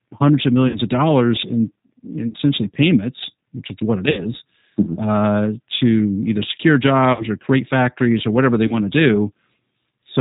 hundreds of millions of dollars in, in essentially payments, which is what it is, mm-hmm. uh, to either secure jobs or create factories or whatever they want to do. So